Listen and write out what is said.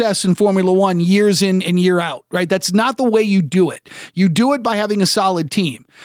in Formula One years in and year out, right? That's not the way you do it. You do it by having a solid team.